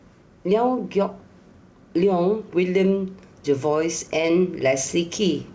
Liew Geok Leong William Jervois and Leslie Kee